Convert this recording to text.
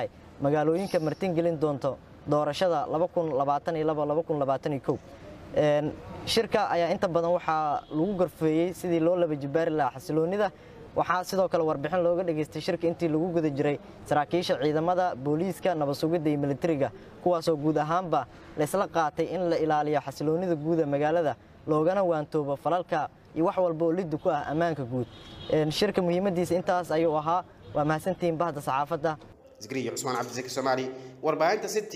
magaalooyinka martingelin doonto doorashada shirka ayaa inta badan waxaa lagu garfeeyey sidii loo laba jibaari lahaa xasiloonida waxaa sidoo kale warbixin looga dhegaystay shirka intii lagu guda jiray saraakiisha ciidamada booliiska nabadsugidda iyo milatariga kuwaasoo guud ahaanba laysla qaatay in la ilaaliyo xasiloonida guuda magaalada loogana waantoobo falalka iyo wax walba oo liddu ku ah ammaanka guud shirka muhiimaddiisa intaas ayuu ahaa waa mahadsantihiin bahda saxaafadda zikriya cusmaan cabdisaki soomaali warbaahinta city